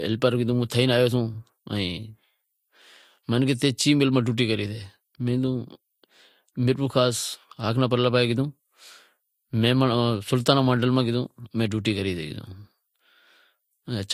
ہیلپر تھے کہ آیو سوں، ائیں منیں کہے کہ تیں چئیں مل میں ڈوٹی کری، میں کہیو، میرپورخاص آگلے پرلے پاہے کیدہو، میمن سلطانا ماڈل میں ڈوٹی کری ہتی، تو کیدہو